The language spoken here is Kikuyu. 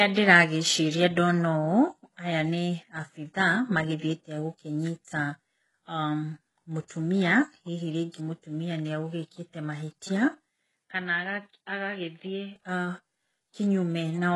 ndĩragĩciria ndona ũ aya nĩ abitha magĩthiĩte gũkĩnyita [ah]mũtumia. Hihi rĩngĩ mũtũmia nĩagũgĩkĩte mahĩtia kana agagĩthiĩ kĩnyume na